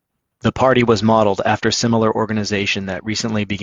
The Party was modeled after similar organization that recently began